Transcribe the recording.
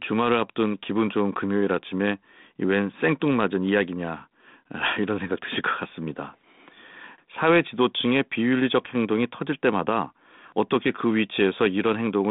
주말을 앞둔 기분 좋은 금요일 아침에 웬 생뚱맞은 이야기냐 아, 이런 생각 드실 것 같습니다. 사회 지도층의 비윤리적 행동이 터질 때마다 어떻게 그 위치에서 이런 행동을